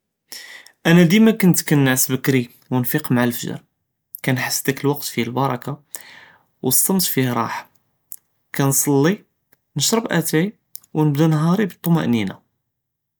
אנא דימא כנתי כננעס בכרי ונפיק מע אלפג׳ר، כנחס דכ אלوقت פיה אלברכה ואלצמת פיה ראחה، כנסלי נשרב אתאי ונבדא נהארי בטמאנינה،